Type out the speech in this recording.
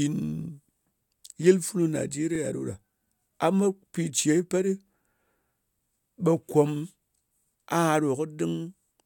ɗin yil funu nigeria ɗoɗo, a mat pice pat ɗɨ, ɓa kwom aha ko kɨ ding,